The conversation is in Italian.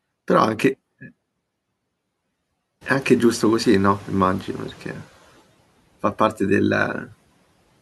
Però anche, è anche giusto così, no? Immagino, perché fa parte del...